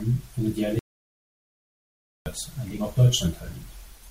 findet jährlich statt, an dem auch Deutschland teilnimmt.